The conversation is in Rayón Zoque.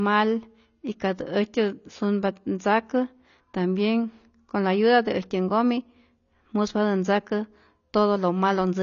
mal y ka äjtyä sunpa ntzakä tambien con la ayuda de äjtya nkomi muspatä ntzakä todo lo malo